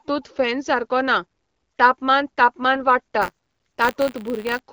तातूंत फॅन सारको ना, तापमान तापमान वाडटा, तातूंत भुरग्यांक